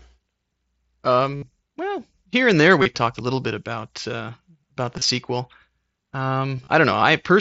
Um, well, here and there we've talked a little bit about uh, about the sequel. Um, I don't know. I personally,